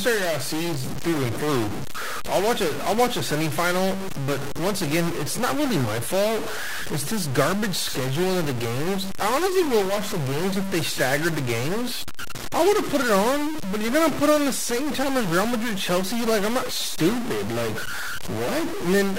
sorry, I sees through and through. I'll watch a I'll watch a semifinal, but once again, it's not really my fault. It's this garbage scheduling of the games. I honestly would have watched the games if they staggered the games. I would have put it on, but you're gonna put on the same time as Real Madrid Chelsea. Like, I'm not stupid. Like, what? And then